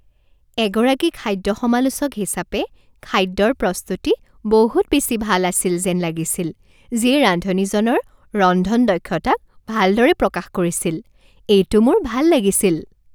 এগৰাকী খাদ্য সমালোচক হিচাপে খাদ্যৰ প্ৰস্তুতি বহুত বেছি ভাল আছিল যেন লাগিছিল যিয়ে ৰান্ধনীজনৰ ৰন্ধন দক্ষতাক ভালদৰে প্ৰকাশ কৰিছিল। এইটো মোৰ ভাল লাগিছিল।